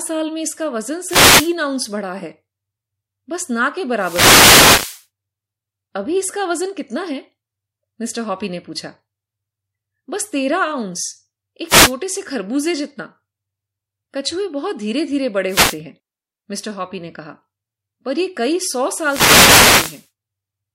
साल में इसका वजन सिर्फ तीन आउंस बढ़ा है बस ना के बराबर ही अभी इसका वजन कितना है मिस्टर हॉपी ने पूछा बस तेरह आउंस एक छोटे से खरबूजे जितना कछुए बहुत धीरे धीरे बड़े होते हैं मिस्टर हॉपी ने कहा पर ये कई सौ साल तक जी सकते हैं